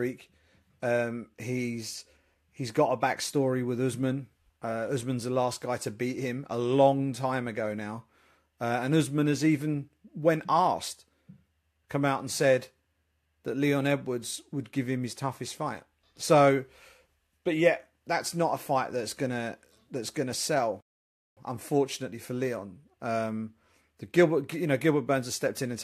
streak. Um, he's he's got a backstory with Usman. Uh, Usman's the last guy to beat him a long time ago now, uh, and Usman has even, when asked, come out and said that Leon Edwards would give him his toughest fight. So, but yet that's not a fight that's gonna that's gonna sell. Unfortunately for Leon, um, the Gilbert, you know, Gilbert Burns has stepped in and